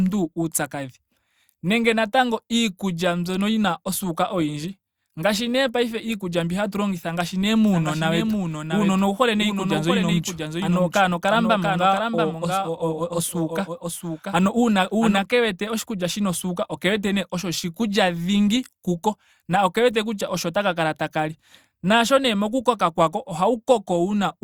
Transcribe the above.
omuntu uupyakadhi. Nenge natango iiikulya mbyono yina osuuka oyindji. Ngaashi nee paife iikulya mbi hatu longitha ngaashi nee muunona wetu. uunona owu hole nee iikulya mbyo yina omulyo. ano okaana oka lambamo ngaa o- osuuka. Ano uuna ke wete oshikulya shina osuuka oke wete nee osho oshikulya dhingi kuko. na oke wete kutya osho taka kala taka li. Naasho nee moku koka kwako. ohwu koko wuna